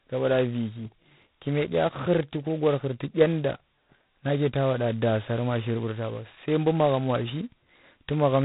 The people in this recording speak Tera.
kaɓa dya kurti ko gwar khurti nyenda nake ta wada daasar ma burta ɓa sai mbuu magham washi tu magham